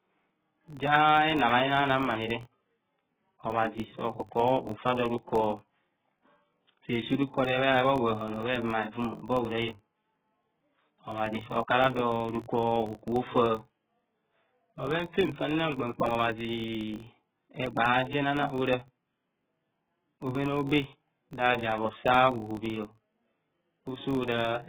ja henabhe hinannang m̃mani re obhazi sa okakubho ofa do mkọz se esi ruko rere, bha ohaban, bha evumavum, ara bhahorai ọ, obhazi sa oku ara do ruko hota. Bhoven fen fa mgba mkpam obhazi ɛgbe ajen akla ora, bhoven aobe do haza osa bho hobhe. Oso ora